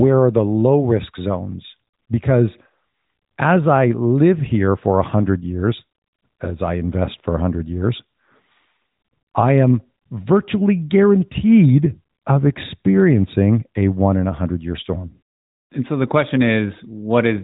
where are the low risk zones? Because as I live here for 100 years, as I invest for 100 years, I am virtually guaranteed of experiencing a one in a hundred year storm. And so the question is what is